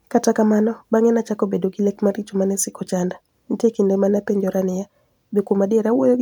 Kata kamano, banige'niachako bedo gi lek maricho ma ni e siko chanida. niitie kinide ma ni e apenijora niiya, 'Be kuom adier awuoyo